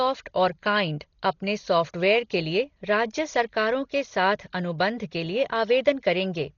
और काइंड अपने सॉफ़्टवेयर के लिए राज्य सरकारों के साथ अनुबंध के लिए आवेदन करेंगे।